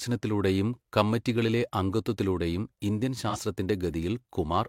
മാർഗദർശനത്തിലൂടെയും കമ്മിറ്റികളിലെ അംഗത്വത്തിലൂടെയും ഇന്ത്യൻ ശാസ്ത്രത്തിന്റെ ഗതിയിൽ കുമാർ